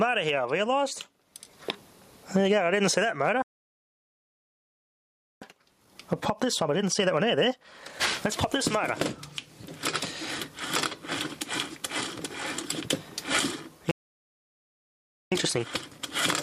motor here, I realised. There you go, I didn't see that motor. I popped this one, but I didn't see that one there, there. Let's pop this motor. Interesting.